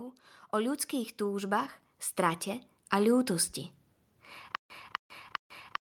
o ľudských túžbách, strate a ľútosti. Ak